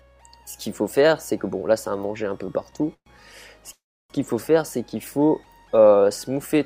ce qu'il faut faire, c'est que bon, là, ça a mangé un peu partout. Ce qu'il faut faire, c'est qu'il faut euh,